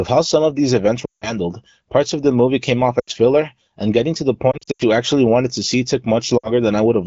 With how some of these events were handled, parts of the movie came off filler, and getting to the points that you actually wanted to see took much longer than I would have